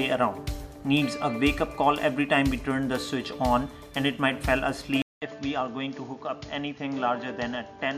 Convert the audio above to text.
way around needs a wake up call every time we turn the switch on and it might fall asleep if we are going to hook up anything larger than a 10